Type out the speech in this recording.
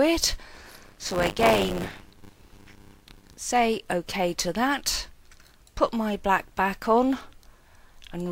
it so again say okay to that put my black back on and